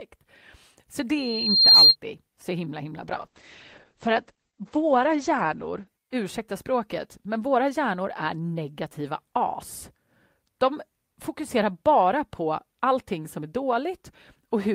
effekt. Så det är inte alltid så himla, himla bra. För att våra hjärnor, ursäkta språket, men våra hjärnor är negativa as. De fokuserar bara på allting som är dåligt och hur